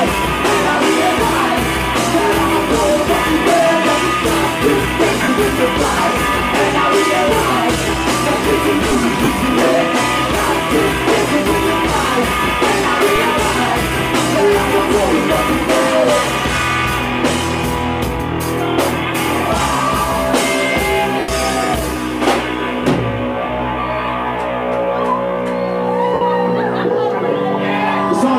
Thank you.